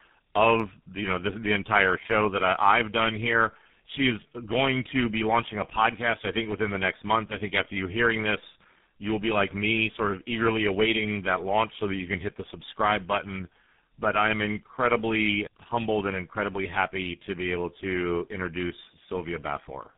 of you know this the entire show that I, I've done here. She is going to be launching a podcast. I think within the next month. I think after you hearing this, you will be like me, sort of eagerly awaiting that launch so that you can hit the subscribe button. But I am incredibly humbled and incredibly happy to be able to introduce Sylvia Baffour.